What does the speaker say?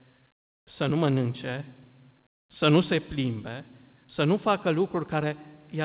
să nu mănânce, să nu se plimbe, să nu facă lucruri care i-ar